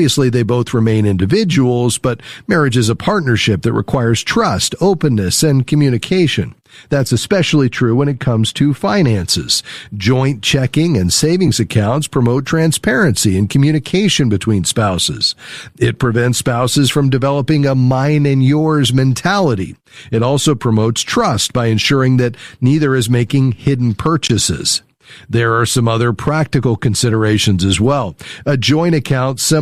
Obviously, they both remain individuals, but marriage is a partnership that requires trust, openness, and communication. That's especially true when it comes to finances. Joint checking and savings accounts promote transparency and communication between spouses. It prevents spouses from developing a mine and yours mentality. It also promotes trust by ensuring that neither is making hidden purchases. There are some other practical considerations as well. A joint account